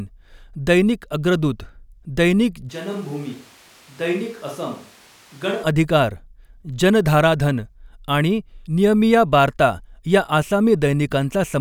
'दैनिक अग्रदूत', 'दैनिक जनमभूमि', 'दैनिक असम', 'गण अधिकार', 'जनधाराधन' आणि 'नियमिया बार्ता' या आसामी दैनिकांचा